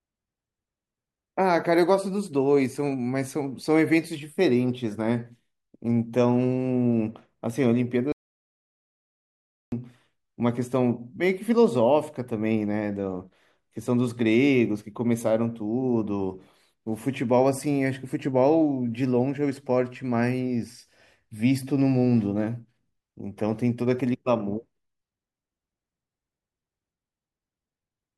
Ah, cara, eu gosto dos dois, são, mas são, são eventos diferentes, né? Então, assim, a Olimpíadas um. uma questão meio que filosófica também, né? Da questão dos gregos que começaram tudo. O futebol, assim, acho que o futebol de longe é o esporte mais visto no mundo, né? Então tem todo aquele clamor,